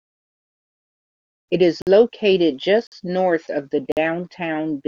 It is located just north of the downtown